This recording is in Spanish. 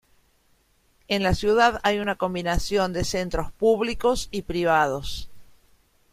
En la ciudad hay una combinación de centros públicos y privados.